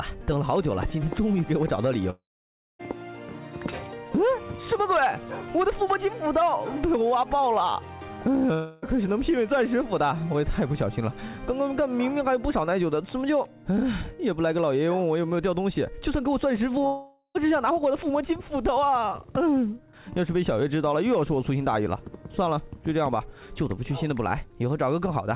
等了好久了，今天终于给我找到理由嗯，什么鬼？我的附魔金斧头被我挖爆了！嗯，可是能媲美钻石斧的，我也太不小心了。刚刚干明明还有不少耐久的，怎么就……唉，也不来个老爷爷问我有没有掉东西。就算给我钻石斧，我只想拿回我的附魔金斧头啊！嗯，要是被小月知道了，又要说我粗心大意了。算了，就这样吧，旧的不去，新的不来，以后找个更好的。